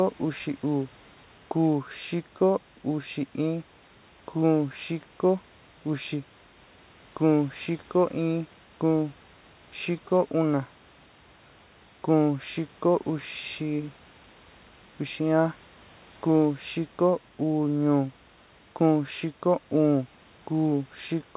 uxi uú, uú xiko uxi in, kuún xiko uxi, kuún xiko in, kuún xiko una, kuun xiko uxi uxian, kuún xiko uúñu. kuún xiko uún, kuún xiko